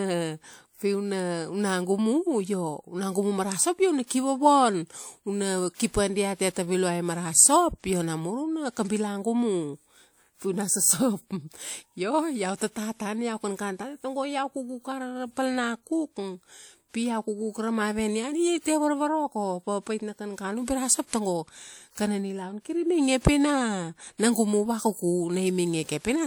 piuna, piuna, una gumu, io, una gumu mara sop io una kivovon. Una ki pa diat diata viluai mara sop, io namur una, kabila gumu. Piuna sosop. Io, iau tata tana, iau kankan tana tago iau kukuk ara ra pal na kuk, pi iau kukuk ra mave nian, ia itie varvaroko. Papapait na kankan upi ra sop tago, kana nilaun kiri mainge pina, na gumu vakuku. Na i mainge ke pina